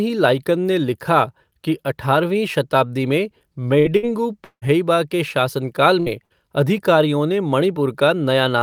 lichen ने लिखा कि अठारहवीं शताब्दी में मेईडिंगु पम्हेइबा के शासनकाल में अधिकारियों ने मणिपुर का नया नाम